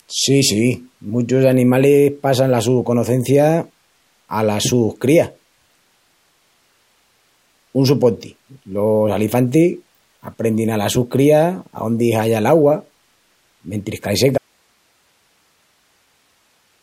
Sí, sí, muchus animalis passan la su conocencia alas sus crías. Un suponti, los alifantis, aprendin alas sus crías aondi hallal augua, mentris qu'ai seca.